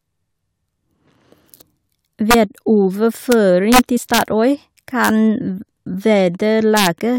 Ved overføring til Statoil kan vederlaget